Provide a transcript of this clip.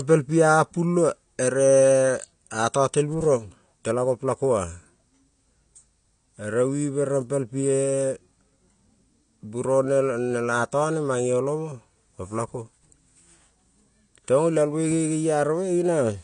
rempel pi a pulo ere a to tel buron tela go pe la koa ere wive rempel pie buron nei a, to namane olom opiko ton oalial moi ne nelaro me geniona,